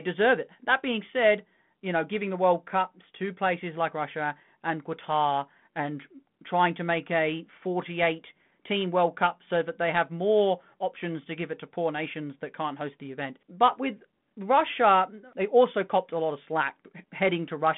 deserve it. That being said, you know, giving the World Cups to places like Russia and Qatar and trying to make a 48 team World Cup so that they have more options to give it to poor nations that can't host the event. But with Russia, they also copped a lot of slack heading to